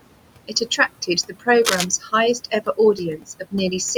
It attracted the programme's highest ever audience of nearly